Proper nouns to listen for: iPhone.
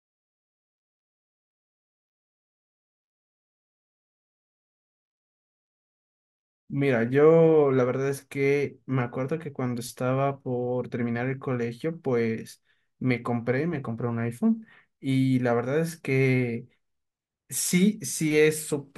Mira, yo la verdad es que me acuerdo que cuando estaba por terminar el colegio, pues me compré, me compré un iPhone y la verdad es que sí, sí es